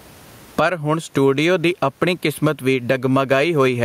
ਪਰ ਹੁਣ ਸਟੂਡੀਓ ਦੀ ਆਪਣੀ ਕਿਸਮਤ ਵੀ ਡਗਮਗਾਈ ਹੋਈ